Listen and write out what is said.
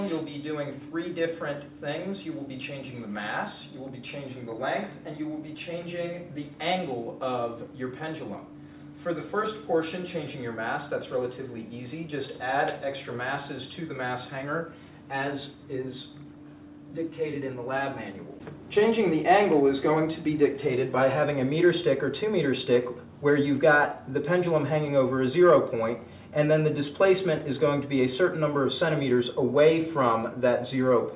you'll be doing three different things. You will be changing the mass, you will be changing the length, and you will be changing the angle of your pendulum. For the first portion, changing your mass, that's relatively easy. Just add extra masses to the mass hanger as is dictated in the lab manual. Changing the angle is going to be dictated by having a meter stick or two meter stick where you've got the pendulum hanging over a zero point and then the displacement is going to be a certain number of centimeters away from that zero